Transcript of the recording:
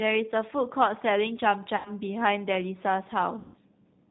there is a food court selling Cham Cham behind Delisa's house